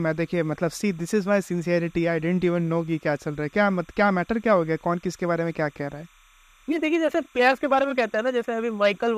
मैं देखिए मतलब see this is my sincerity I don't even know कि क्या चल रहा है क्या मत क्या मैटर क्या हो गया कौन किसके बारे में क्या कह रहा है ये देखिए जैसे प्लेयर्स के बारे में कहते हैं ना जैसे अभी माइकल